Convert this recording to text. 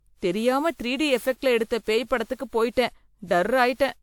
தெரியாம த்ரீடி எபெக்ட்ல எடுத்த பேய் படத்துக்கு போய்ட்டேன், டர் ஆயிட்டேன்.